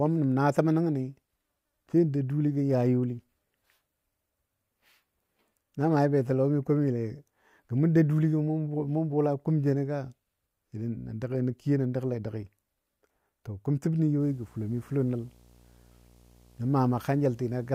tabannu ma ke tadellu nemayuumai. na maai betəlɔmi komile gɔ mu dou duligɔ mu bula kum jenɔ. ga di nə kiyo nə dəgle dəgi. To kumtini yoi gə fulomi fulo nəl, nə maa maa kanjəltina